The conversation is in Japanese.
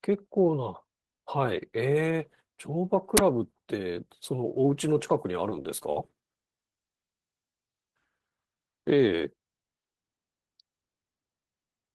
結構な。はい。ええ乗馬クラブって、そのお家の近くにあるんですかええ